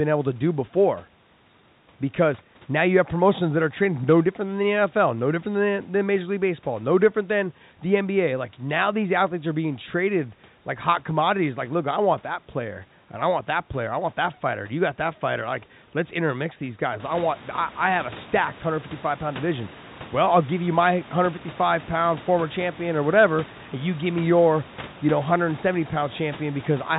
been able to do before. Because now you have promotions that are trained no different than the NFL, no different than, than Major League Baseball, no different than the NBA. Like now these athletes are being traded like hot commodities. Like, look, I want that player and I want that player. I want that fighter. You got that fighter. Like, let's intermix these guys. I want I, I have a stacked 155 pound division well, I'll give you my 155 pound former champion or whatever, and you give me your, you know, 170 pound champion because I